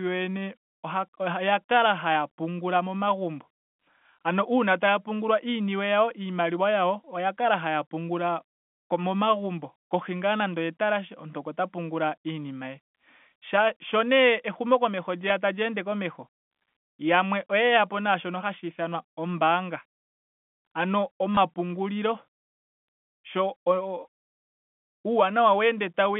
yoyene ohaa oya kala haya pungula momagumbo. Ano uuna taya pungula iiniwe yawo. iimaliwa yawo. oya kala haya pungula ko- momagumbo kohi ngaa nando oyetalashe omuntu oko ta pungula iinima ye sha- sho nee ehumukomeho lyeya tali ende komeho yamwe oyeyapo naashono hashi ithanwa kutya ombaanga. Ano omapungulilo. sho- o- uuwanawa weende tawuya